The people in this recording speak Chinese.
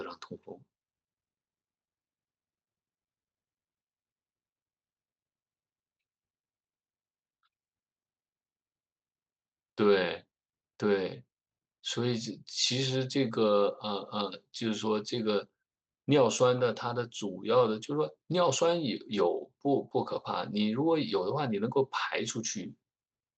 上痛风。对对，所以这其实这个呃呃，就是说这个尿酸的它的主要的，就是说尿酸有有不不可怕，你如果有的话，你能够排出去，